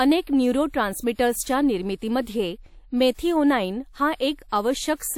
अनेक न्यूरोट्रांसमीटर्सच्या निर्मितीमध्ये मेथिओनाइन हा एक आवश्यक